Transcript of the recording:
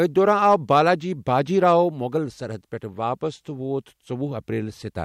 أتھۍ دوران آو بالاجی باجی راؤ مغل سرحدٕ پیٹھٕ واپس، تہٕ وۄت ژوۄہ اپریل ستارہ۔